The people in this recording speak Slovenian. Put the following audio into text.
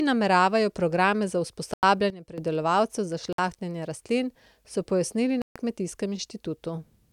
nameravajo programe za usposabljanje pridelovalcev za žlahtnjenje rastlin, so pojasnili na kmetijskem inštitutu.